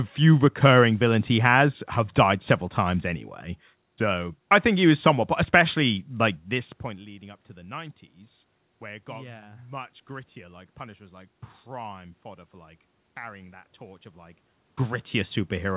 few recurring villains he has have died several times anyway. So I think he was somewhat, especially like this point leading up to the 90s, where it got yeah. much grittier. Like Punisher was like prime fodder for like carrying that torch of like grittier superheroes